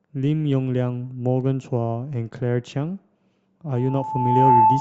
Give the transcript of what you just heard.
Lim Yong Liang Morgan Chua and Claire Chiang are you not familiar with these